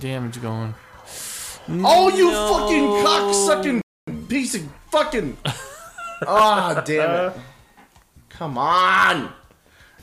damage going. No. Oh, you fucking cock sucking piece of fucking. Ah, oh, damn it. Come on.